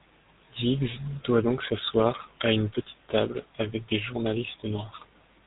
Diggs doit donc s'asseoir à une petite table avec des journalistes noirs.